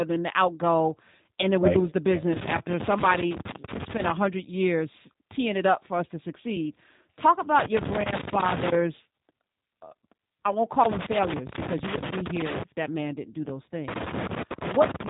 than the outgo and then we right. lose the business right. after somebody spent 100 years teeing it up for us to succeed talk about your grandfather's I won't call them failures because you wouldn't be here if that man didn't do those things. What